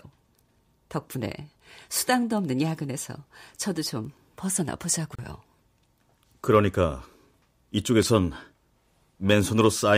덕분에 수당도 없는 야근에서 저도 좀 벗어나 보자고요. 그러니까 이쪽에선 맨손으로